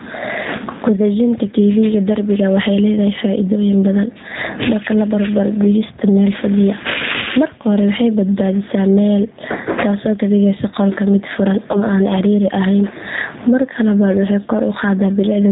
Ku dhejinta tv-ga derbiga waxay leedahay faa’iidooyin badan marka la barbar dhigo dhigista meel fadhiya. Marka hore waxay badbaadisaa meel taasoo ka dhigaysa qolka mid furan oo aan ciriiri ahayn. Marka labaad waxay kor u qaadaa bilicda